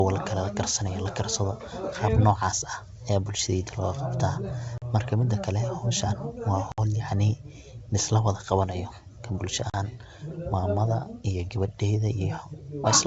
xowlakale lakarsanayo lakarsadho qab nocas axx aya bulshadeydha logaqabta, marka mida kale xowshan wa xol yacni lislawadha qawanayo ka bulsha axan, mamadha iyo gawadedha iyo way